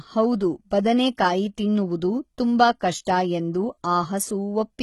ಹೌದು ಬದನೇಕಾಯಿ ತಿನ್ನುವುದು ತುಂಬಾ ಕಷ್ಟ ಎಂದು ಆ ಹಸು